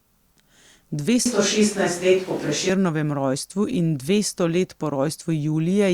Dvesto šestnajst let po Prešernovem rojstvu in dvesto let po rojstvu Julije